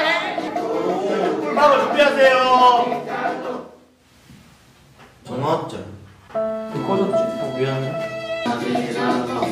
더 나왔죠? 꺼졌지? 어, 미안해. In